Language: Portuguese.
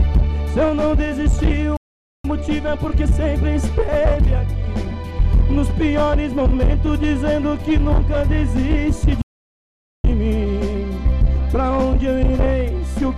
Se eu não desisti, o motivo é porque sempre esteve aqui. Nos piores momentos, dizendo que nunca desiste de mim. Pra onde eu irei se o que